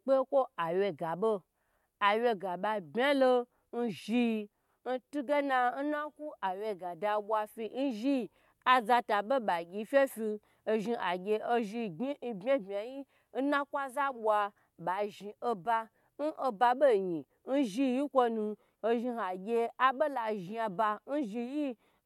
kpe kwo na wye ga bo awye ga ba bmalo zhn ntigena na kwo awegada bwafi nzhi aza ba ba ba gyi fefin azhi agye ozhi gyn nbma bma yi nnakwa za bwa ba zhi pba nba ba yin nzhi yi kwo nu azhi agye aba la zhaba ho zhi